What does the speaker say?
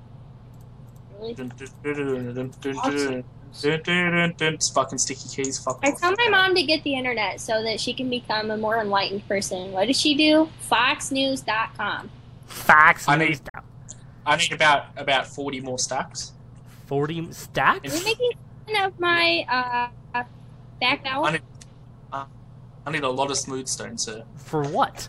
Really? Dun, dun, dun, fucking sticky keys. Fuck I tell my mom to get the internet so that she can become a more enlightened person. What does she do? Foxnews.com. Foxnews.com. I need, I need about about forty more stacks. Forty stacks. You're making fun of my uh, back I need, uh, I need a lot of smooth stones, sir. For what?